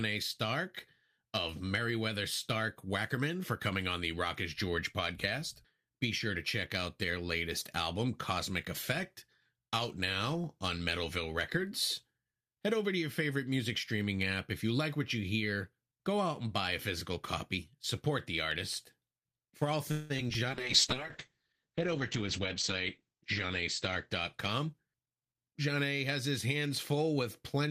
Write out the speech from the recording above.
Stark of Merryweather Stark Wackerman for coming on the Rock is George podcast. Be sure to check out their latest album, Cosmic Affect, out now on Metalville Records. Head over to your favorite music streaming app. If you like what you hear, go out and buy a physical copy, support the artist. For all things Janne Stark, head over to his website, JanneStark.com. Janne has his hands full with plenty